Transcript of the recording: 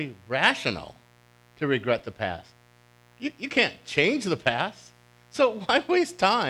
rational to regret the past? You, you can't change the past. So why waste time